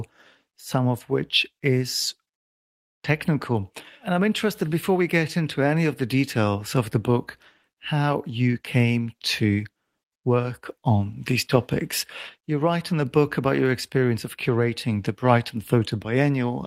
some of which is technical. And I'm interested, before we get into any of the details of the book, how you came to work on these topics. You write in the book about your experience of curating the Brighton Photo Biennial